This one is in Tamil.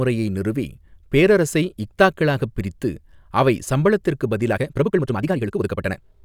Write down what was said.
முறையை நிறுவி, பேரரசை இக்தாக்களாகப் பிரித்து, அவை சம்பளத்திற்கு பதிலாக பிரபுக்கள் மற்றும் அதிகாரிகளுக்கு ஒதுக்கப்பட்டன.